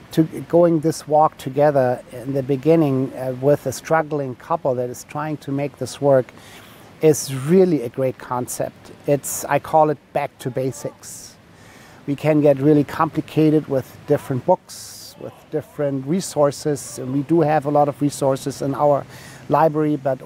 to going this walk together in the beginning uh, with a struggling couple that is trying to make this work is really a great concept. It's I call it back to basics. We can get really complicated with different books, with different resources. And we do have a lot of resources in our library, but